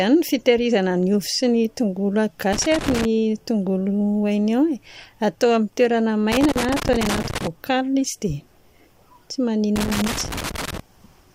ihany ny fitahirizana ny ovy sy ny tongolo gasy ary ny tongolo oignon e, hatao amin'ny toerana maina na hatao any anaty bocal izy dia tsy maninona mihintsy